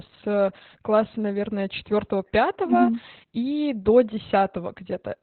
с э, класса, наверное, четвертого, пятого и до десятого где-то.